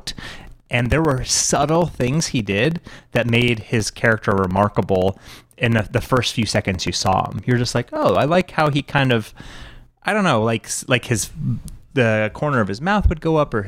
And there were subtle things he did that made his character remarkable in the, the first few seconds you saw him. You're just like, oh, I like how he kind of I don't know, like like his the corner of his mouth would go up or